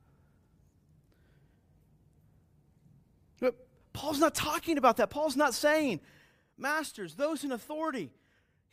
But Paul's not talking about that. Paul's not saying, masters, those in authority.